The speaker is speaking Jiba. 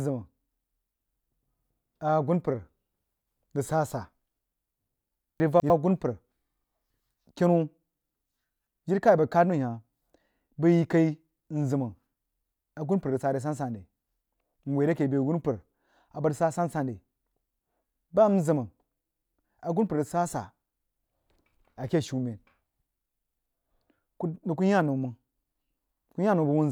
nzəmah a gampər rig sah-sah yi rig vak agumpər kenu jir kari a bəg rig khad mai hah bəi kai nzəm agumpər rig seh re san-san re nwoí re ke beh agumpər a bəg rig seh san-san re bah nzən agumpər rig sah-sah a ke shumen nəng kuh yaan nou mang nəng kuh yaan nou bəg whunzah